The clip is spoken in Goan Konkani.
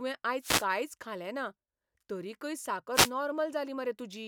तुवें आयज कांयच खालेंना, तरीकय साकर नॉर्मल जाली मरे तुजी!